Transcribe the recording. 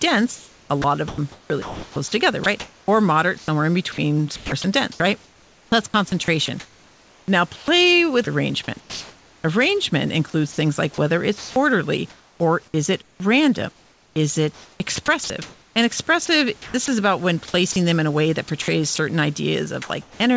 dense, a lot of them really close together, right? Or moderate, somewhere in between sparse and dense, right? So that's concentration. Now play with arrangement. Arrangement includes things like whether it's orderly or is it random? Is it expressive? And expressive, this is about when placing them in a way that portrays certain ideas of like